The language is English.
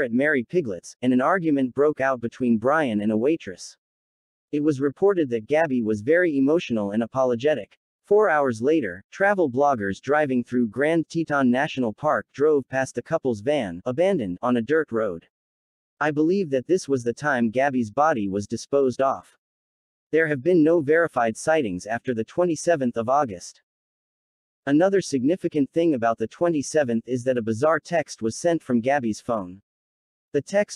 at Merry Piglet's, and an argument broke out between Brian and a waitress. It was reported that Gabby was very emotional and apologetic. Four hours later, travel bloggers driving through Grand Teton National Park drove past the couple's van, abandoned, on a dirt road. I believe that this was the time Gabby's body was disposed of. There have been no verified sightings after the 27th of August. Another significant thing about the 27th is that a bizarre text was sent from Gabby's phone. The text